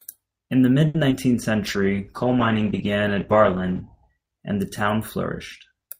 In the mid-nineteenth century, coalmining began at Barlin and the town flourished.